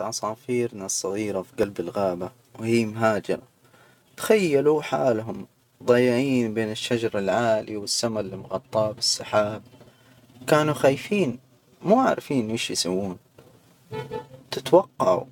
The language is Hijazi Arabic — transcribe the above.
عصافيرنا الصغيرة في جلب الغابة، وهي مهاجرة. تخيلوا حالهم ضايعين بين الشجر العالي والسمى المغطاة بالسحاب. كانوا خايفين مو عارفين شو يسوون. تتوقعوا